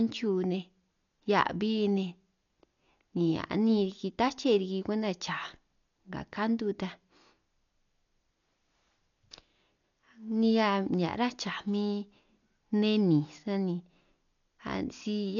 lanchu nej, hia'aj 'bí nej, ni a'nin riki tache riki kwenta cha nga kantu taj, nihia nihia' ráj chaj min neninj sani a si